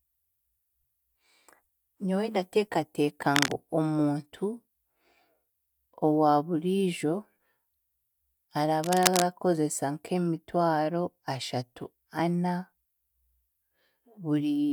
Nyowe ndateekateeka ngu omuntu owa buriijo, araba arakozesa nk'emitwaro ashatu, ana buri